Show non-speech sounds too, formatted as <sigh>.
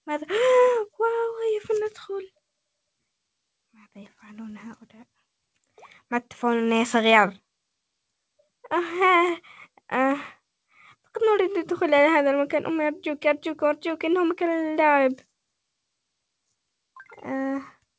ماذا <gasps> واو هيا ندخل ماذا يفعلون هؤلاء ما تفعلون يا صغير آه فقط نريد الدخول على هذا المكان أمي أرجوك أرجوك أرجوك إنه مكان اللعب آه